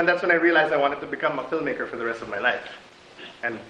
And that's when I realized I wanted to become a filmmaker for the rest of my life. And